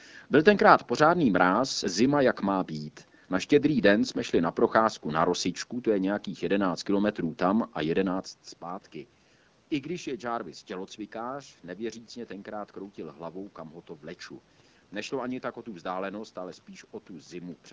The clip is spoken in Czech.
Byl tenkrát pořádný mráz, zima jak má být. Na štědrý den jsme šli na procházku na Rosičku, to je nějakých 11 kilometrů tam a 11 zpátky. I když je Jarvis tělocvikář, nevěřícně tenkrát kroutil hlavou, kam ho to vleču. Nešlo ani tak o tu vzdálenost, ale spíš o tu zimu.